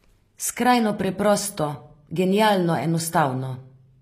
Skrajno preprosto, genialno enostavno.